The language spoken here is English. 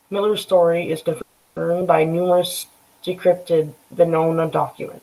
Miller's story is confirmed by numerous decrypted Venona documents.